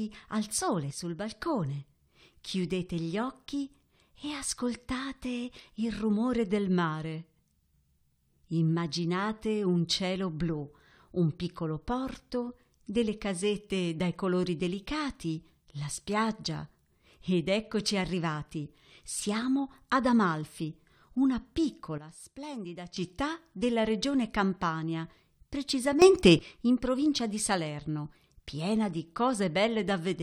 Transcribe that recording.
al sole sul balcone. Chiudete gli occhi e ascoltate il rumore del mare. Immaginate un cielo blu, un piccolo porto, delle casette dai colori delicati, la spiaggia. Ed eccoci arrivati. Siamo ad Amalfi una piccola, splendida città della regione Campania, precisamente in provincia di Salerno, piena di cose belle da